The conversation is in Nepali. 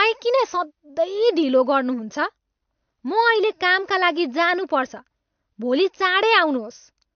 किन सधैँ ढिलो गर्नुहुन्छ? म अहिले कामका लागि जानु पर्छ! भोलि चाँडै आउनुहोस्